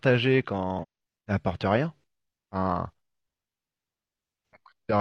partagé quand, ça apporte rien. Enfin, c'est